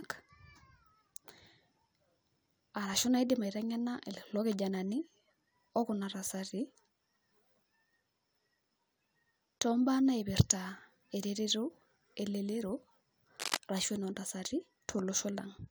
arashu naidim aiteng'ena lelo kijanani, okuna tasati, tombaa naipirta ereteto elelero, arashu enoontasati, tolosho lang'.